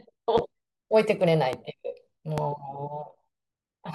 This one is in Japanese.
置いてくれないっていう。も